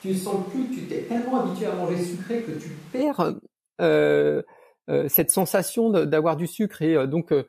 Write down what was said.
tu sens plus, tu t'es tellement habitué à manger sucré que tu perds cette sensation d'avoir du sucre. Et donc,